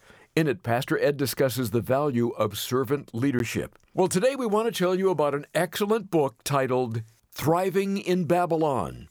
In it, Pastor Ed discusses the value of servant leadership. Well, today we want to tell you about an excellent book titled Thriving in Babylon.